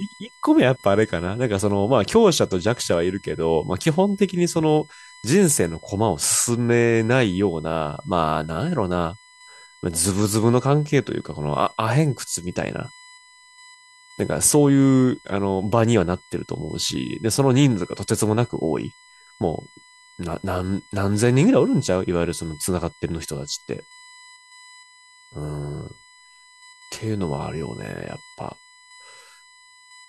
い一個目はやっぱあれかな。なんかその、まあ、強者と弱者はいるけど、まあ、基本的にその、人生の駒を進めないような、まあ、なんやろな、まあズブズブの関係というか、このあアヘン窟みたいな、なんかそういうあの場にはなってると思うし、で、その人数がとてつもなく多い。もう、な、何、何千人ぐらいおるんちゃういわゆるその繋がってるの人たちって。うん。っていうのはあるよね、やっぱ。